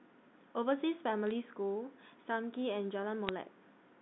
Overseas Family School SAM Kee and Jalan Molek